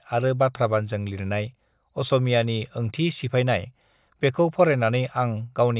आरो बाथ्राबानजों लिरनाय असमियानि ओंथि सिमफायनाय बेखौ फरायनानै आं गावनि